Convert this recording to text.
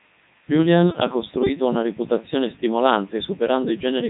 Julian ha costruito una reputazione stimolante superando i generi